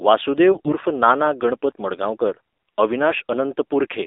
वासुदेव उर्फ नाना गणपत मडगांवकर, अविनाश अनंत पुरखे